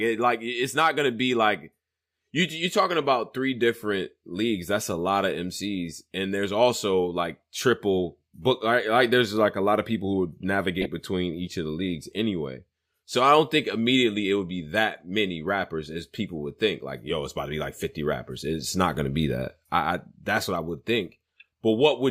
it like it's not gonna be like you you talking about three different leagues. That's a lot of MCs, and there's also like triple book. Like, like there's like a lot of people who would navigate between each of the leagues anyway. So I don't think immediately it would be that many rappers as people would think. Like, yo, it's about to be like 50 rappers. It's not going to be that. I, I that's what I would think. But what would